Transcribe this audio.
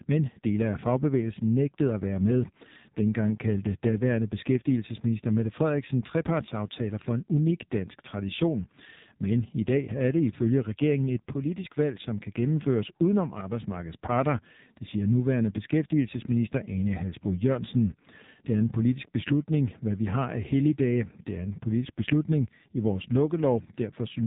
Men dele af fagbevægelsen nægtede at være med. Dengang kaldte daværende beskæftigelsesminister Mette Frederiksen trepartsaftaler for en unik dansk tradition. Men i dag er det ifølge regeringen et politisk valg, som kan gennemføres udenom arbejdsmarkedets parter. Det siger nuværende beskæftigelsesminister statsminister Ane Halsbo Jørgensen. Det er en politisk beslutning, hvad vi har af helligdage. Det er en politisk beslutning i vores lukkelov. Derfor synes